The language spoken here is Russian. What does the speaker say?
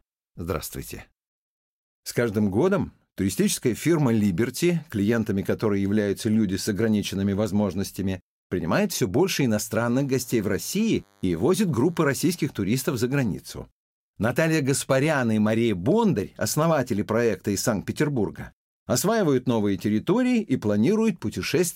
Здравствуйте. С каждым годом туристическая фирма Liberty, клиентами которой являются люди с ограниченными возможностями, принимает все больше иностранных гостей в России и возит группы российских туристов за границу. Наталья Гаспарян и Мария Бондарь, основатели проекта из Санкт-Петербурга, осваивают новые территории и планируют путешествия